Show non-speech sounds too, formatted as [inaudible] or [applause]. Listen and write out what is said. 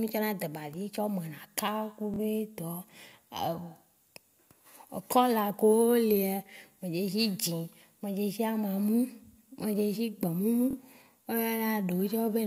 me tsɔ na dɛbavi tsɔ me na aka ku etɔ. [hesitation] Kɔla ko olea, me dzeshi dzẽ, me dzeshi amame, me dzeshi gbɔmeme, o yɔna ɖeo be